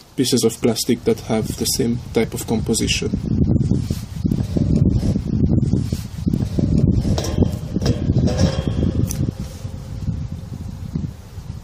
pieces of plastic that have the same type of composition